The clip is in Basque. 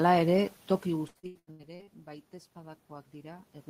Hala ere, toki guztietan ere baitezpadakoak dira eguzkia,